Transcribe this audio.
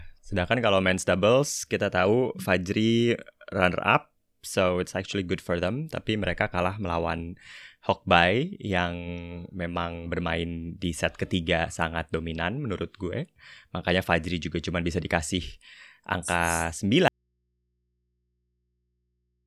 Sedangkan kalau men's doubles kita tahu Fajri runner up, so it's actually good for them. Tapi mereka kalah melawan Hokbai yang memang bermain di set ketiga sangat dominan menurut gue. Makanya Fajri juga cuma bisa dikasih angka 9